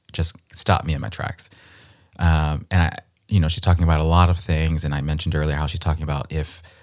just stopped me in my tracks. Um, and I, you know, she's talking about a lot of things. And I mentioned earlier how she's talking about if